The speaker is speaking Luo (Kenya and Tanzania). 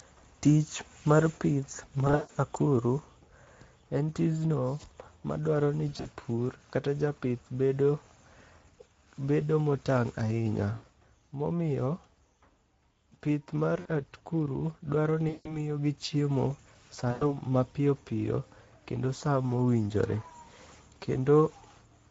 Tich mar pith mar akuru en tijno madwaro ni japur kata japith bedo motang' ahinya, momiyo pith mar akuru dwaro ni imiyogi chiemo sano mapiyopiyo kendo sa mowinjore. Kendo